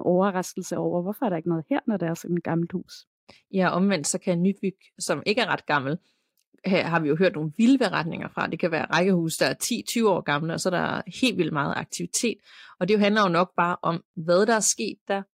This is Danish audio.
overraskelse over, hvorfor er der ikke noget her, når der er sådan et gammelt hus. Ja, omvendt så kan Nybyg, som ikke er ret gammel, her har vi jo hørt nogle vilde beretninger fra. Det kan være rækkehus, der er 10-20 år gamle, og så er der helt vildt meget aktivitet. Og det jo handler jo nok bare om, hvad der er sket der,